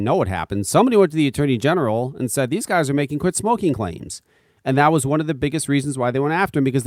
know what happened. Somebody went to the Attorney General and said these guys are making quit smoking claims, and that was one of the biggest reasons why they went after him because